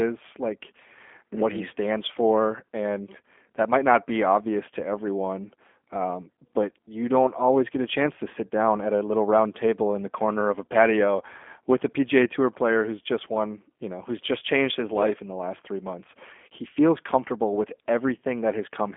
is, like mm-hmm. what he mm-hmm. stands for, and that might not be obvious to everyone. Um, but you don't always get a chance to sit down at a little round table in the corner of a patio with a PGA Tour player who's just won, you know, who's just changed his life in the last three months. He feels comfortable with everything that has come